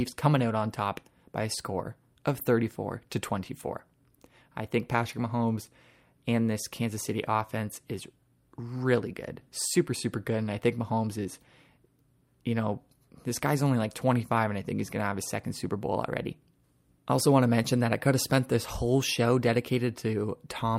coming out on top by a score of 34 to 24. I think Patrick Mahomes and this Kansas City offense is really good. Super super good and I think Mahomes is you know, this guy's only like 25 and I think he's going to have his second Super Bowl already. I also want to mention that I could have spent this whole show dedicated to Tom